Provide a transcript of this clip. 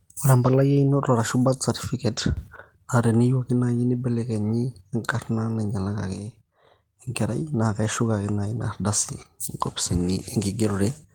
ore empalai einoto arashu birth certificate naa teniyieu ake naaji nibelekenyi enkarna nainyialakaki enkerai naa kaishuk naaji ina arrdasi inkopisini enkigerore